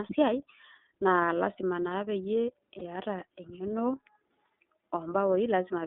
siai naa lazima naa peyie iyata eng'eno oo mbaoi, lazima